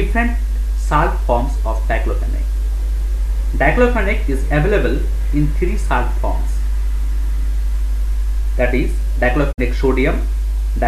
different salt forms of diclofenac. Diclofenac is available in three salt forms that is diclofenac sodium,